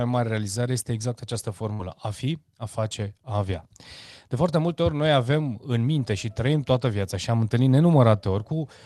mare realizare este exact această formulă. A fi, a face, a avea. De foarte multe ori noi avem în minte și trăim toată viața și am întâlnit nenumărate ori cu